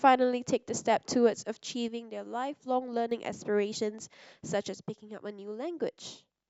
finally take the step towards of achieving their Lifelong Learning aspirations such as picking up a new language